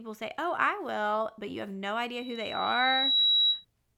people say, oh, I will, but you have no idea who they are.